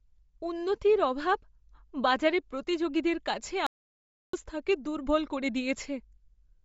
উন্নতির অভাব বাজারে প্রতিযোগীদের কাছে অবস্থাকে দুর্বল করে দিয়েছে।